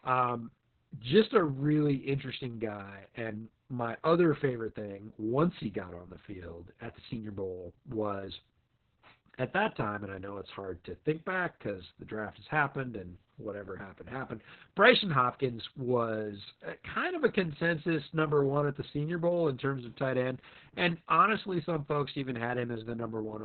Um, just a really interesting guy. And my other favorite thing, once he got on the field at the Senior Bowl, was at that time, and I know it's hard to think back because the draft has happened and whatever happened happened. Brycen Hopkins was uh, kind of a consensus number one at the Senior Bowl in terms of tight end, and honestly, some folks even had him as the number one